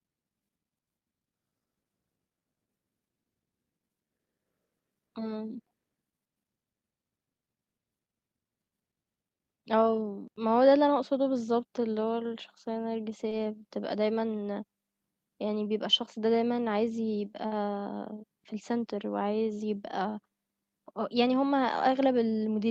مم. او ما هو ده اللي انا اقصده بالظبط اللي هو الشخصية النرجسية بتبقى دايما يعني بيبقى الشخص ده دايما عايز يبقى في السنتر وعايز يبقى آه، يعني هم أغلب المديرين